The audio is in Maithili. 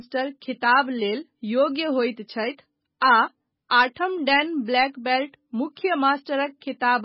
मास्टर ख़िताब लेल योग्य होइत छथि आ आठम डैन ब्लैक बेल्ट मुख्य मास्टरक खिताबक